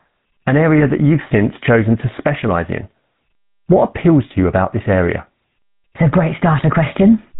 an area that you've since chosen to specialise in. What appeals to you about this area? It's a great starter question.